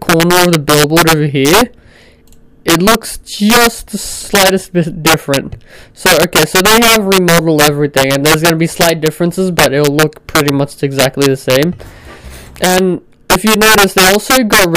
corner of the billboard over here it looks just the slightest bit different so okay so they have remodeled everything and there's gonna be slight differences but it'll look pretty much exactly the same and if you notice they also got